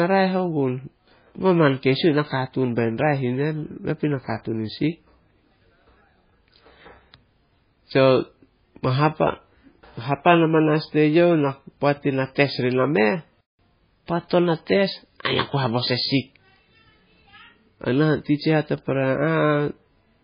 raeh ogun." Moman keis uh, nakatuun bein raeh yu nen, mei pu nakatuun in sik. So, mo hapa- hapan amanas teyouh, poat tin na tes ri nameh, poat to na tes ana ku habos e sik. Ana titsia ri hate pore,